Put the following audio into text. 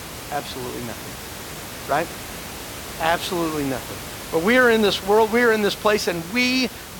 Absolutely nothing, right? Absolutely nothing. But we are in this world, we are in this place, and we,